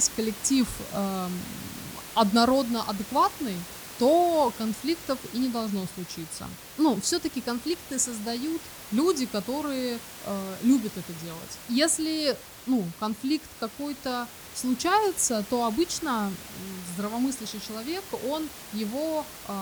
коллектив э, однородно адекватный, то конфликтов и не должно случиться. Ну, все-таки конфликты создают люди, которые э, любят это делать. Если, ну, конфликт какой-то случается, то обычно здравомыслящий человек, он его